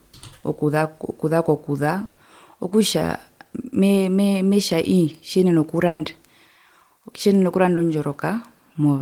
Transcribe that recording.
okuza okuza kokuza okutja mehee metja ii tjiyenena okuranda, tjiyenena okuranda ondjoroka